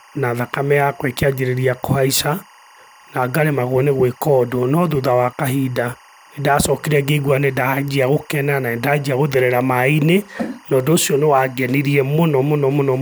na thakame yakwa ĩkĩanjĩrĩria kũhaica na ngaremagwo nĩ gwĩka ũndũ. No thutha wa kahinda nĩndacokire ngĩigua nĩ ndanjia gũkena na nĩ ndanjia gũtherera maaĩ-inĩ na ũndũ ũcio nĩ wangenirie mũno